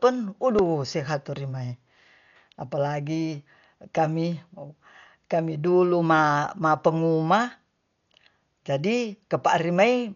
odo seat rimai apalagi kami kami dulu ma ma penguma jadi ke'parimei